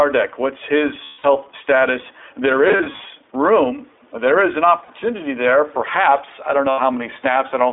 Gardeck. What's his health status? There is room there is an opportunity there, perhaps. I don't know how many snaps. I don't